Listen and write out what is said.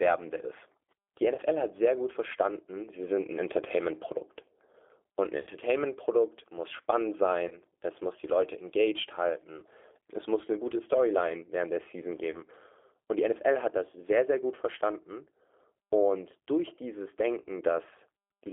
Werbende ist. Die NFL hat sehr gut verstanden, sie sind ein Entertainment-Produkt. Und ein Entertainment-Produkt muss spannend sein, es muss die Leute engaged halten, es muss eine gute Storyline während der Season geben. Und die NFL hat das sehr, sehr gut verstanden. Und durch dieses Denken, dass die